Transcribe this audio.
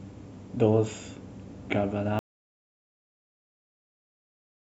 Dolce Gabbana